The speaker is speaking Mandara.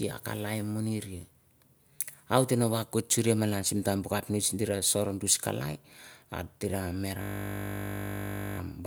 aklia nu miri wakot sini bu kepnitch sim bulai a kelai agit nom